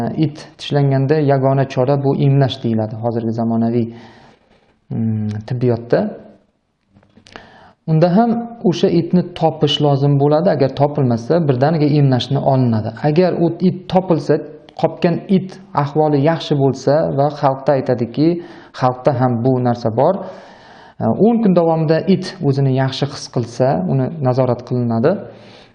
it tishlanganda yagona chora bu emlash deyiladi hozirgi zamonaviy mm, tibbiyotda unda ham o'sha itni topish lozim bo'ladi agar topilmasa birdaniga emlashni olinadi agar u it topilsa qopgan it ahvoli yaxshi bo'lsa va xalqda aytadiki xalqda ham bu narsa bor e, o'n kun davomida it o'zini yaxshi his qilsa uni nazorat qilinadi